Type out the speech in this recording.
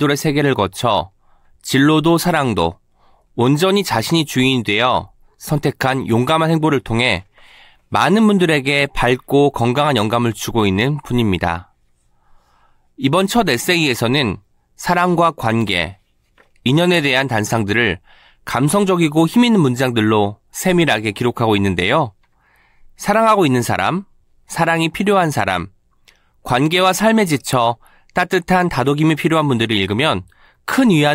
세계를 거쳐 진로도 사랑도 온전히 자신이 주인이 되어 선택한 용감한 행보를 통해 많은 분들에게 밝고 건강한 영감을 주고 있는 분입니다. 이번 첫 에세이에서는 사랑과 관계, 인연에 대한 단상들을 감성적이고 힘있는 문장들로 세밀하게 기록하고 있는데요. 사랑하고 있는 사람, 사랑이 필요한 사람, 관계와 삶에 지쳐 따뜻한 다독임이 필요한 분들을 읽으면 큰 위안을